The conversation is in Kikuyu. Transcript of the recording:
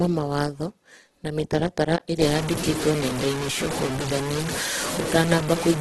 mawatho na mĩtaratara ĩrĩa yandĩkĩtwo nenda-inĩ cia ũkombithania, ũtanamba